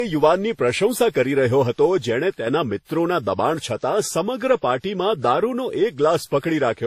યુવાનની પ્રશંસા કરી રહ્યો હતો જેણે તેના મિત્રોના દબાણ છતાં સમગ્ર પાર્ટીમાં દારુનો એક ગ્લાસ પકડી રાખ્યો